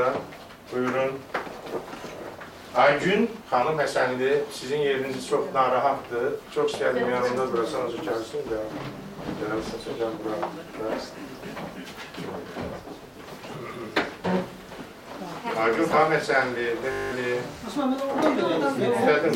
da. Buyurun. Aygün xanım Həsənli, sizin yeriniz çox narahatdır. Çox istəyirdim yanımda durasanız, gəlsin də. Gəlsin, gəlsin, gəlsin. Aygın Ahmet Senli, Nimeli, istedim